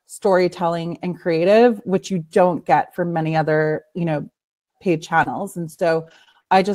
storytelling, and creative, which you don't get from many other, you know, paid channels. And so I just